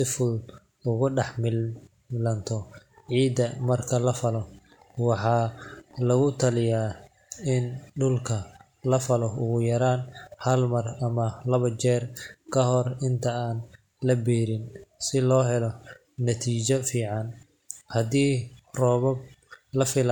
fudud ugu dhex milanta ciidda marka la falo. Waxaa lagula talinayaa in dhulka la falo ugu yaraan hal mar ama laba jeer ka hor inta aan la beerin si loo helo natiijo fiican. Haddii roobab la